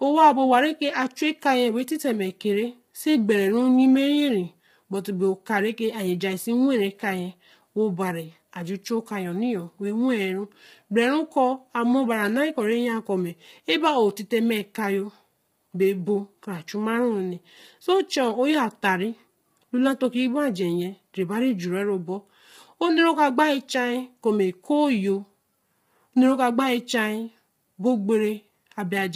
owa bēe owa reke a chu ēkayea wen tittema ekere, se gbere re nyinme yere, but be oka re a yen jāa sī wen re ka yen, wo bari a ju chu oka yor wenru, gbere ko, a-moro bari a n̄na ko re yen ko, eba Ō ti-teme eka Ō baī bokara chumaru in̄n̄, ochen Ō yor a tare a lula togī gwa aje yen eyen bere jure bo Ō nn̄e ru ka pbai chen bo gbere a bai ajer